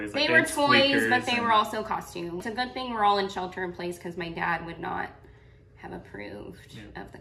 Like they, they, were toys, but they and... were also costumes. It's a good thing we're all in shelter in place because my dad would not have approved yeah. of the